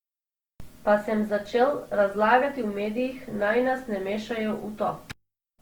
Pa sem začel razlagati v medijih, naj nas ne mešajo v to.